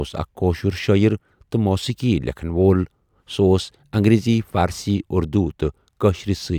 اوس اَکھ کٲشُر شٲعر تہ موٗسیٖقی لیکھن وول سہ اوس انگریزی، فارسی، اُردو تہِ کأشرس سۭتۍ